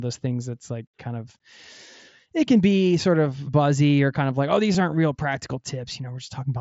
those things that's like kind of it can be sort of buzzy or kind of like, oh, these aren't real practical tips. You know, we're just talking about